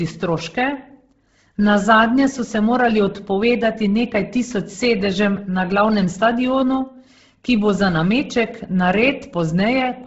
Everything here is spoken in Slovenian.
stroške, nazadnje so se morali odpovedati nekaj tisoč sedežem na glavnem stadionu, ki bo za nameček nared pozneje,